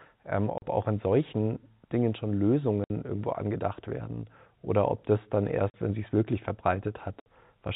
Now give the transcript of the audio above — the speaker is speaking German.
Ähm, ob auch in solchen Dingen schon Lösungen irgendwo angedacht werden oder ob das dann erst, wenn sich es wirklich verbreitet hat,